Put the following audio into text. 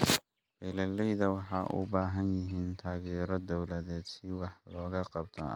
Beeralayda waxay u baahan yihiin taageero dawladeed si wax looga qabto